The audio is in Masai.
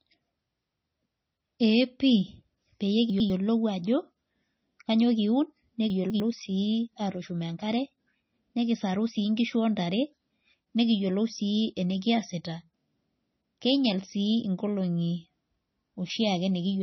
Eee pii pee ekiyiolou ajo kainyioo kiun, nikiyiolu sii atuun enkare, nikisaru sii nkishu ontare nikiyioloi sii enikiasita kigial sii inkolong'i oshiake nikiyiol